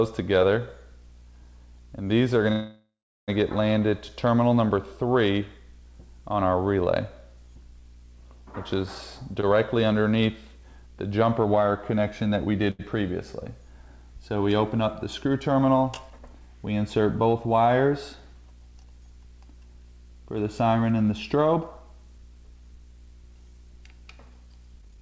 together. And these are going to get landed to terminal number three on our relay, which is directly underneath the jumper wire connection that we did previously. So we open up the screw terminal, we insert both wires for the siren and the strobe,